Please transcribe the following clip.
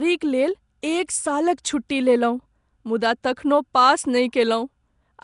क लेल एक सालक छुट्टी लेलहुँ मुदा तखनो पास नहि कयलहुँ।